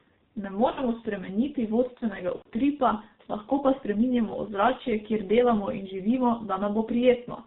Ne moremo spremeniti vodstvenega utripa, lahko pa spreminjamo ozračje, kjer delamo in živimo, da nam bo prijetno!